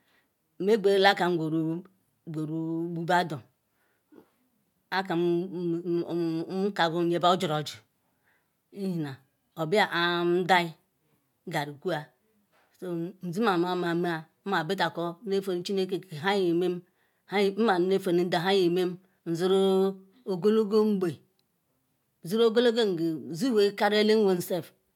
meqwurule akaqwunuqbu-badu aka kobu nye me jiroji ihena obia kpo ndayi ngaru kuu so nzi ama-amameya, nmabitako ne-fenu chinekeokike nha yeme madi nefenu ndah nha yrme nziri ogologo egbe ziri ogotogo egbe ziwee garu eleweeseit